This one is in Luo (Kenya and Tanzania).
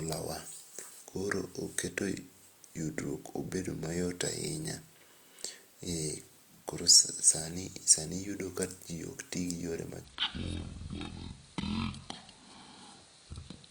wa, koro oketo yudruok obedo mayot ahinya . Koro sani iyudo ka ji ok ti gi yore machon ma ne tek